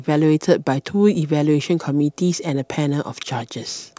evaluated by two evaluation committees and a panel of judges